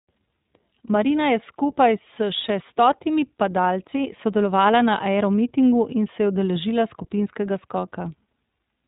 Marina je skupaj s še stotimi padalci sodelovala na aeromitingu in se je udeležila skupinskega skoka.